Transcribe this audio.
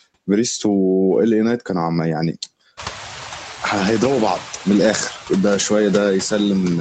بريست وال اي نايت كانوا عم يعني ه- هيضربوا بعض من الاخر ده شويه ده يسلم